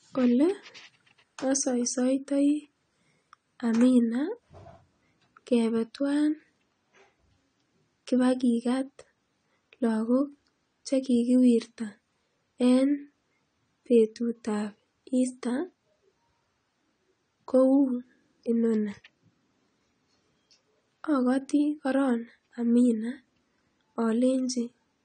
Ole osoisoitoi Amina kebe twan kibakikat lakok chekikiwirta en betutab Easter kou inoni okotii korong Amina olenji